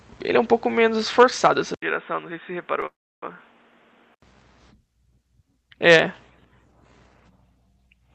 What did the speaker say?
Ele é um pouco menos esforçado, essa geração, não sei se você reparou. É.